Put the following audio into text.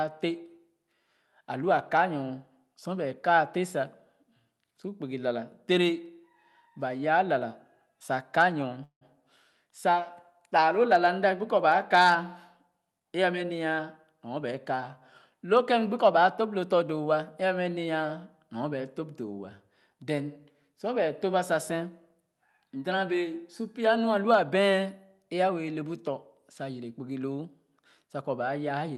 tɛh a lu a ka nyor sor bɛɛ ka ten sa su kpugi lala fere ba yaa lala sa ka e a mɛ nya dogor bɛɛ ka lo kèn m gbu kɔ ba tōp lo tɔ̃ doo ah e a mɛ nya nyor bɛ a tōp doo ah then so ba tōp sa sèn m dana bee su pya nu e alu a bɛn e a wɛɛ le bu tɔ̃ sa yere kpugu loo sa kɔ ba yaa